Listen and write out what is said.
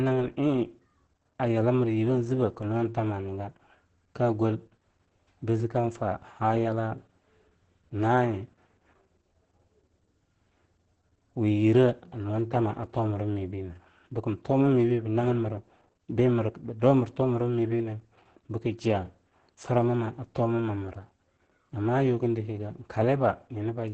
Gnanagn'eing ayalamiryi ban ziba kwnuwantamanga kagol bzbkeingfa'ana ayala'na eing wiyirah ha'anyuwantama a tomramibine bkm tamami be bnagnmra mirbedaumir tomramibe bkja framma a tomamra ama'ayugan dikgei nkaliba nyinabaja